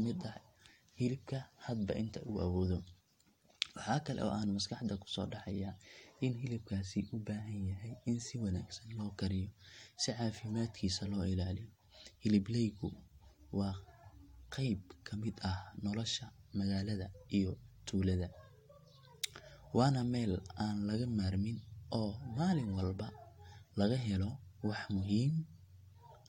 mid ah hilibka hadba inta uu awoodo. Waxa kale oo aan maskaxda ku soo dhacaya in hilibkaasi u baahan yahay in si wanaagsan loo kariyo si caafimaadkiisa loo ilaaliyo. Hilibleeygu waa qeyb ka mid ah nolosha magaalada iyo tuulada, waana meel aan laga maarmin oo maalin walba laga helo wax muhiim